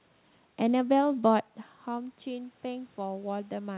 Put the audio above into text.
Anabelle bought Hum Chim Peng for Waldemar